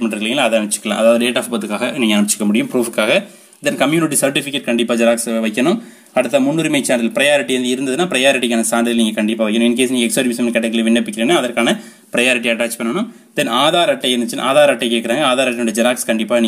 statement இல்லைங்களா அதை அனுப்பிச்சிக்கலாம் அதாவது டேட் ஆஃப் பர்த்துக்காக நீங்கள் அனுப்பிச்சிக்க முடியும் ப்ரூஃபுக்காக தென் கம்யூனிட்டி சர்டிஃபிகேட் கண்டிப்பாக ஜெராக்ஸ் வைக்கணும் அடுத்த முன்னுரிமை சான்றிதழ் ப்ரையாரிட்டி இருந்ததுன்னா ப்ரையாரிட்டிக்கான சான்றிதழ் நீங்கள் கண்டிப்பாக வைக்கணும் இன்கேஸ் நீங்கள் எக்ஸ்ட்ரா சர்வீஸ் கேட்டகரியில் விண்ணப்பிக்கிறேன்னா அதற்கான ப்ரையாரிட்டி அட்டாச் பண்ணணும் தென் ஆதார் அட்டை இருந்துச்சுன்னா ஆதார் அட்டை கேட்குறாங்க ஆதார் அட்டையோட ஜெராக்ஸ் கண்டிப்பாக